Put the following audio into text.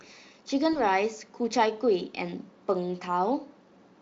Chicken Rice Ku Chai Kuih and Png Tao